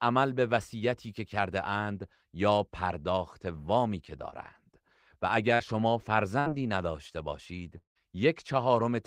عمل به وصیتی که کرده اند یا پرداخت وامی که دارند و اگر شما فرزندی نداشته باشید یک چهارم